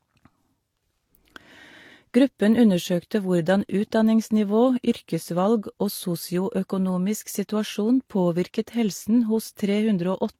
Gruppen undersøkte hvordan utdanningsnivå, yrkesvalg og sosioøkonomisk situasjon påvirket helsen hos 308